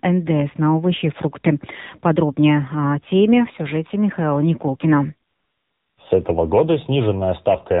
НДС на овощи и фрукты. Подробнее о теме в сюжете Михаила Николкина. С этого года сниженная ставка